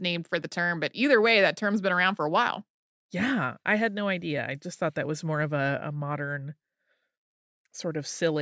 named for the term, but either way, that term's been around for a while. Yeah, I had no idea. I just thought that was more of a, a modern, sort of silly,